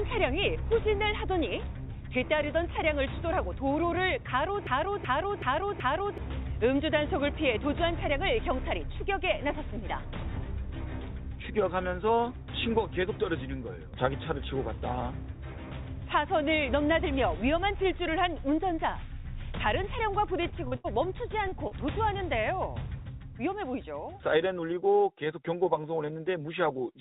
차량이 후진을 하더니 뒤따르던 차량을 추돌하고 도로를 가로지르는데요. 음주 단속을 피해 도주한 차량을 경찰이 추격에 나섰습니다. 추격하면서 신고가 계속 떨어지는 거예요. 자기 차를 치고 갔다. 차선을 넘나들며 위험한 질주를 한 운전자. 다른 차량과 부딪히고도 멈추지 않고 도주하는데요. 위험해 보이죠? 사이렌 울리고 계속 경고 방송을 했는데 무시하고